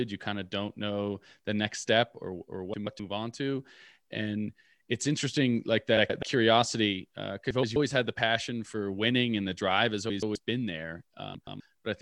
you kind of don't know the next step or or what to move on to, and it's interesting like that that curiosity because uh, you've always had the passion for winning and the drive has always been there um, but i